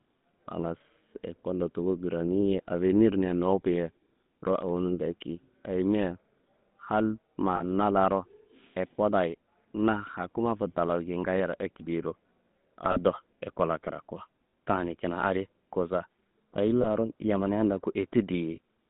halas ekolla tuku kraniye avenirnia nokuye. Ayimia? Hal ma na laro ekollayi na hakuma futalaro kingayiaro akediro ado ekolla kiraku, tani kina adi kosa. Ayi laro yammaniya ndoku etid diyei?